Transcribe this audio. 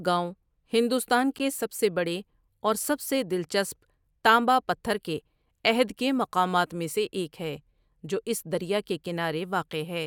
گاؤں ہندوستان کے سب سے بڑے اور سب سے دلچسپ تانبہ پتھر کے عہد کے مقامات میں سے ایک ہے، جو اس دریا کے کنارے واقع ہے۔